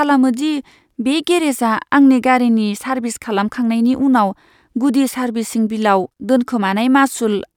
खालामो दि बे गेरेजआ आंनि गारिनि सार्भिस खालामखांनायनि उनाव गुदि सार्भिसिं बिलाव दोनखोमानाय मासुल